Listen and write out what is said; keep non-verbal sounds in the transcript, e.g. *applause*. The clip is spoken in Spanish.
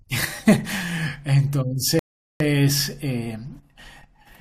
*laughs* entonces, eh,